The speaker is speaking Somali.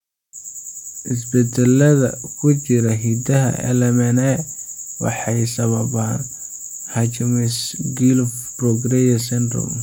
Isbeddellada ku jira hiddaha LMNA waxay sababaan Hutchinson Gilford progeria syndrome.